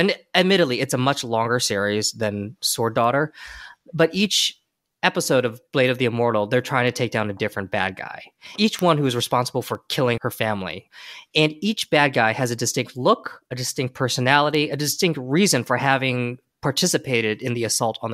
and admittedly, it's a much longer series than Sword Daughter, but each episode of Blade of the Immortal, they're trying to take down a different bad guy, each one who is responsible for killing her family. And each bad guy has a distinct look, a distinct personality, a distinct reason for having participated in the assault on